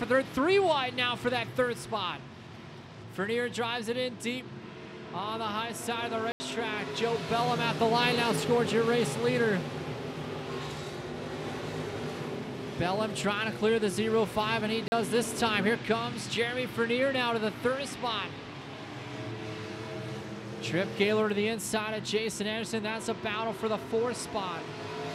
third. Three wide now for that third spot. Fernier drives it in deep on the high side of the racetrack. Joe Bellm at the line now scores your race leader. Bellm trying to clear the 0-5, and he does this time. Here comes Jeremy Fernier now to the third spot. Trip Gaylor to the inside of Jason Anderson. That's a battle for the fourth spot.